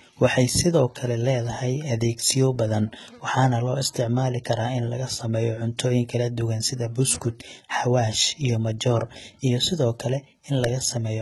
waxay sidoo kale leedahay adeegsiyo badan, waxaana loo isticmaali karaa in laga sameeyo cuntooyin kala duwan sida buskud, xawaash, iyo majoor, iyo sidoo kale in laga sameeyo